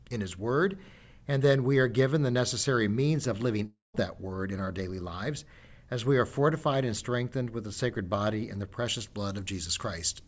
in His Word, and then we are given the necessary means of living that Word in our daily lives as we are fortified and strengthened with the sacred body and the precious blood of Jesus Christ.